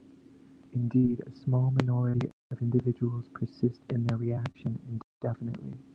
Indeed a small minority of individuals persist in their reaction indefinitely.